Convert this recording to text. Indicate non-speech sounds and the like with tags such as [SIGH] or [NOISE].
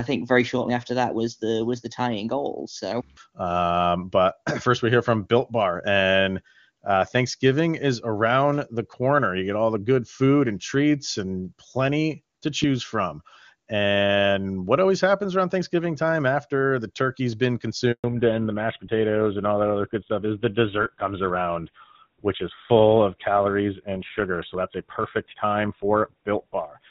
think very shortly after that was the was the tying goal. So. Um, but [CLEARS THROAT] first we hear from Built Bar and. Uh, Thanksgiving is around the corner. You get all the good food and treats and plenty to choose from. And what always happens around Thanksgiving time after the turkey's been consumed and the mashed potatoes and all that other good stuff is the dessert comes around, which is full of calories and sugar. So that's a perfect time for Built Bar.